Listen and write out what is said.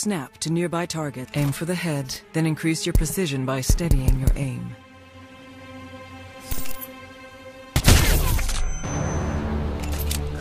snap to nearby target. Aim for the head, then increase your precision by steadying your aim.